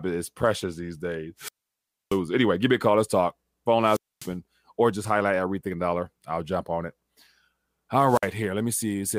is precious these days. lose. Anyway, give me a call. Let's talk. Phone open or just highlight everything. Dollar. I'll jump on it. All here. Let me see. It says